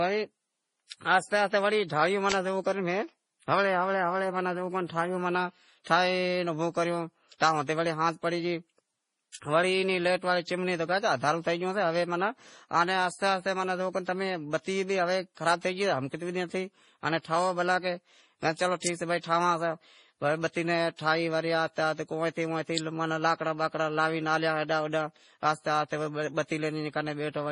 وڑی میں آہستے آہستے ڈھانڑی جیوو کر میں ٹھائے اوبھو کریو، وڑے رات پڑے گئی، وڑے لیٹ واڑی چمنیں، رانت پڑے گئی اندہارو تھے گیو سے آہستے آہستے ماناں تمیں ہوے بتی بھی ماناں خراب تھے گئی انیں ٹھائو بھلا، کہیں چلو ٹھیک سے ٹھائاں تو بتی ناں ٹھائے وری آہستے آہستے کو اتھیں کو اتھیں لاکڑا اوبھا کرنر لاوی ہالیا آہستے آہستے بتی لے ڈنی بیٹھا وڑے